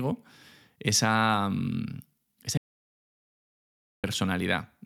ego, esa, mm, personalidad,